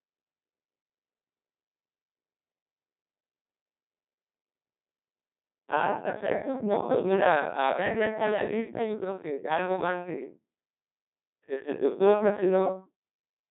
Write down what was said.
Ah, perfecto. No, pues mira, a ver, ya está la lista. Yo creo que algo más que, que se te ocurra, si no.